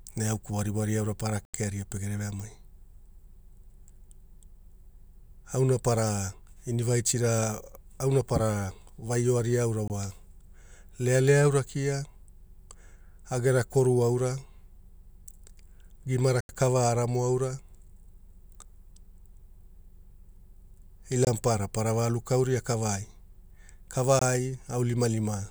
ne auku wariwari aura para kearia pegere veamai auna maparara inivaitira auna maparara vairio aura lealea aura kia agera koru aura imara kavara maura ila maparara alu kaura kavai, kavai aunilimalima